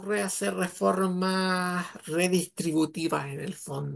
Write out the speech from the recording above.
hacer reformas redistributivas en el fondo,